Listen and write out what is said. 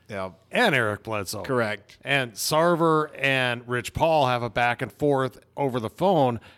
Yeah. And Eric Bledsoe. Correct. And Sarver and Rich Paul have a back and forth over the phone